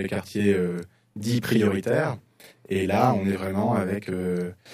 les quartiers euh, dits prioritaires. Et là, on est vraiment avec